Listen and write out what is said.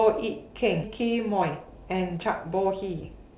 Eck Kheng Nicky Moey and Zhang Bohe